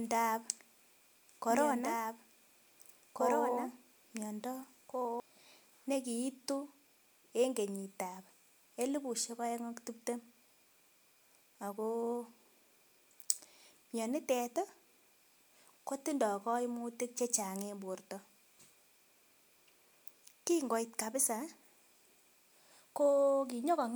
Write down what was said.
Miondab korona ko miondo nekiitu en kenyit ab elipusiek oeng ak tiptem ako mionitet ih kotindoo koimutik koimutik chechang en borto. Kin koit kabisa ko kinyokong'em